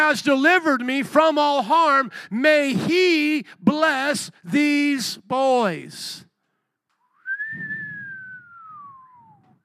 has delivered me from all harm, may he bless these boys.